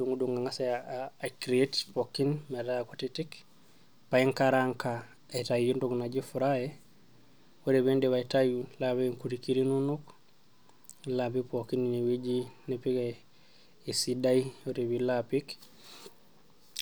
ang'a aicreat pooikn nintaa kutitik painkaraanga atitau entoki naji fri ore peindip aitayi nilo apik ingirik inonok nilo apik pookin ine wueji sidai ore piilo apik